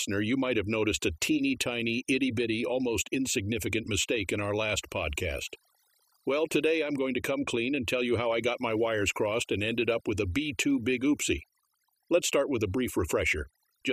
listener, you might have noticed a teeny tiny, itty bitty, almost insignificant mistake in our last podcast. Well, today I'm going to come clean and tell you how I got my wires crossed and ended up with a B2 big oopsie. Let's start with a brief refresher,